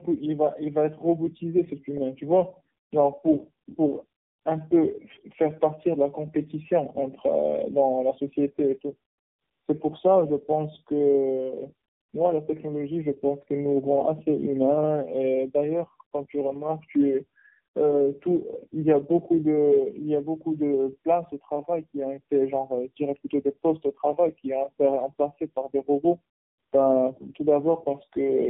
il va, il va être robotisé, cet humain, tu vois? Genre pour, pour un peu f- faire partir de la compétition entre, euh, dans la société et tout. C'est pour ça, je pense que moi, la technologie, je pense qu'elle nous rend assez humains. Et d'ailleurs, quand tu remarques, tu euh, tout, il y a beaucoup de, il y a beaucoup de places au travail qui ont été, genre, euh, je dirais plutôt des postes au travail qui ont été remplacés par des robots. Ben, tout d'abord parce que